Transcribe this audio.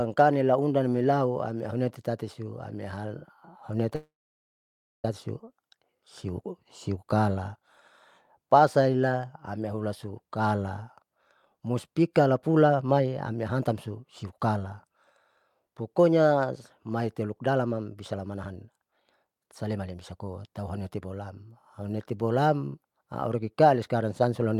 kani laundan umeilau ami amei tatisiu ameia hamne tatisiu siu kala pasaila ame lahulasiu kala mustika lapula mai amihantamsu sukala pokonya maiteluk dalam am bisalamanahan saleman lem bisakoa, taualiati bolaam haunki bolaaam aureki kaali skkarang siam sulameti